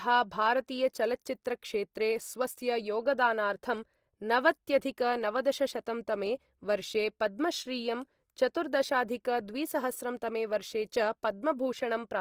भारतीयचलच्चित्रक्षेत्रे स्वस्य योगदानार्थं नवत्यधिक नवदशशतं तमे वर्षे पद्मश्रियं, चतुर्दशाधिक द्विसहस्रं तमे वर्षे च पद्मभूषणं